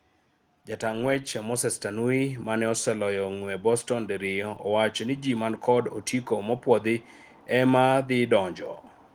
Jataa ng'wech Moses Tanui mane oseloyo ng'we Boston diriyo owacho jii mano kod otiko mopwodhi ema dhi donjo